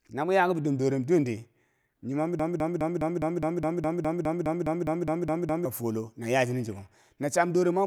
no mo yaki bidom dorem duwen di nyumom bi ka folo na ya chinen chuko. no cham dorenbo mwon